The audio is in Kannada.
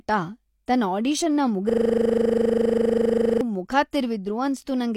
ತನ್ ಆಡಿಷನ್‌ನ ಮುಖ ತಿರುವಿದ್ರು ಅನ್ಸ್ತು ನಂಗೆ.